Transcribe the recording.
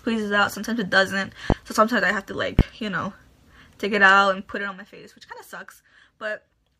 squeezes out, sometimes it doesn't. So sometimes I have to like you know take it out and put it on my face, which kind of sucks. But